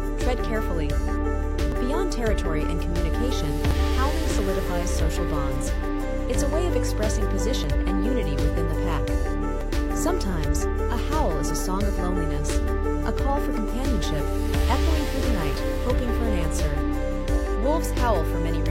tread carefully. Beyond territory and communication, howling solidifies social bonds. It's a way of expressing position and unity within the pack. Sometimes, a howl is a song of loneliness, a call for companionship, echoing through the night, hoping for an answer. Wolves howl for many